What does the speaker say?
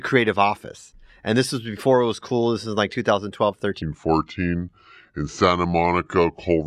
creative office. And this was before it was cool. This is like 2012, 13, 14 in Santa Monica, Culver